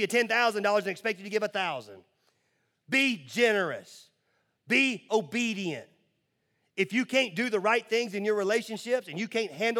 you $10,000 and expect you to give 1000 Be generous. Be obedient. If you can't do the right things in your relationships and you can't handle